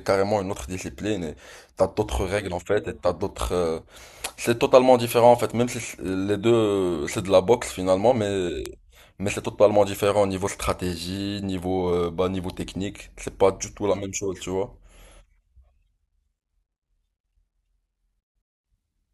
carrément une autre discipline et t'as d'autres règles en fait et t'as d'autres. euh, C'est totalement différent en fait. Même si c'est- les deux, euh, c'est de la boxe finalement, mais mais c'est totalement différent au niveau stratégie, niveau euh, bah, niveau technique. C'est pas du tout la même chose, tu vois.